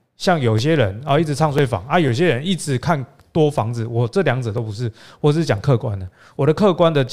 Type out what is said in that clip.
像有些人啊一直唱衰房啊，有些人一直看多房子，我这两者都不是，我只是讲客观的。我的客观的结